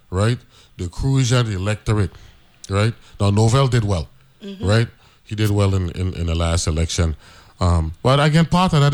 right, the Crucian electorate, right now, Novelle did well, mm-hmm. right? He did well in, in, in the last election. Um, but again, part of that